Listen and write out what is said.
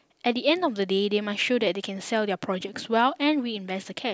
at the end of the day they must show that they can sell their projects well and reinvest the